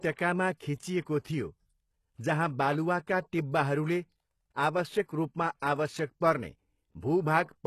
उपत्यकामा खिचिएको थियो. जहाँ बालुवाका टिब्बाहरूले आवश्यक रूपमा आवश्यक पर्ने भूभाग